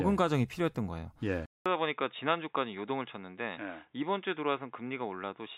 예. 과정이 필요했던 거예요. 그러다 보니까 지난주까지 요동을 쳤는데 이번 주들어와서 금리가 올라도